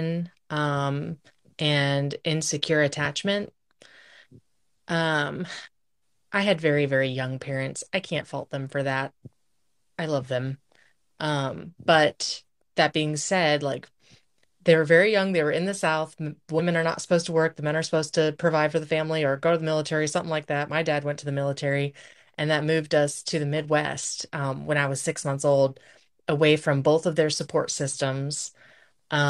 um, and insecure attachment. Um, I had very, very young parents. I can't fault them for that. I love them. Um, but that being said, like they were very young. They were in the South. women are not supposed to work. The men are supposed to provide for the family or go to the military, something like that. My dad went to the military and that moved us to the Midwest um, when I was six months old, away from both of their support systems.